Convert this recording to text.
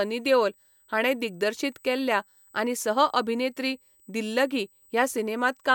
सनी देओल हाणें दिग्दर्शीत केल्ल्या आनी सह अभिनेत्री दिल्लगी ह्या सिनेमांत